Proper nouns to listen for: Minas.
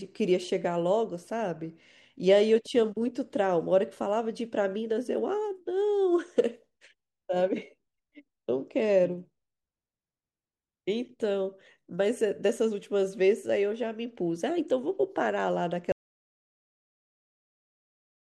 queria chegar logo, sabe? E aí eu tinha muito trauma. A hora que falava de ir para Minas, eu, ah, não, sabe? Não quero. Então, mas eh, dessas últimas vezes aí eu já me impus. Ah, então vamos parar lá naquela